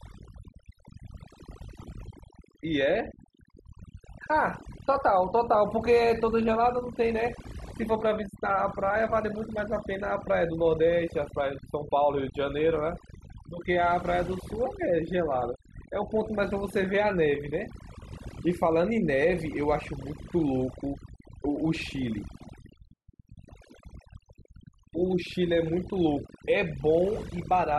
E é? Ah, total, total, porque toda gelada não tem, né? Se for para visitar a praia, vale muito mais a pena a praia do Nordeste, as praias de São Paulo, Rio de Janeiro, né? Do que a praia do Sul é gelado. É o ponto mais para você ver a neve, né? E falando em neve, eu acho muito louco o, o Chile. O Chile é muito louco. É bom e barato